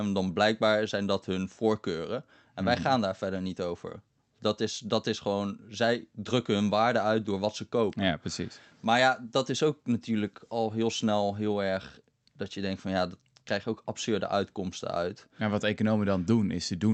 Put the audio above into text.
en dan blijkbaar zijn dat hun voorkeuren. En wij mhm. gaan daar verder niet over. Dat is, dat is gewoon, zij drukken hun waarde uit door wat ze kopen. Ja, precies. Maar ja, dat is ook natuurlijk al heel snel heel erg dat je denkt van ja, dat krijg je ook absurde uitkomsten uit. En wat economen dan doen, is ze doen